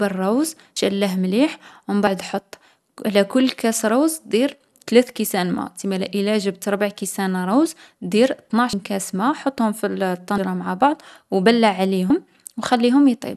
الرّوز، شلّله مليح و مبعد حط على كل كاس روز دير ثلث كيسان ما. تسمالا إلا جبت ربع كيسان روز، دير ثناعشن كاس ما، حطهم في الطنجرة مع بعض و بلّع عليهم و خليهم يطيبو.